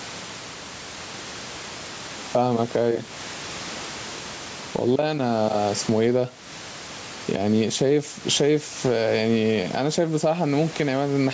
فاهمك أيوة والله أنا اسمه إيه ده يعني شايف شايف آه، يعني أنا شايف بصراحة إن ممكن عماد النحاس